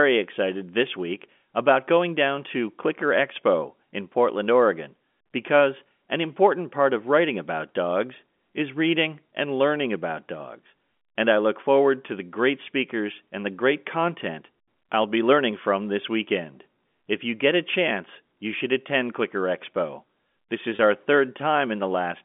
excited this week about going down to Clicker Expo in Portland, Oregon, because an important part of writing about dogs is reading and learning about dogs. And I look forward to the great speakers and the great content I'll be learning from this weekend. If you get a chance, you should attend Clicker Expo. This is our third time in the last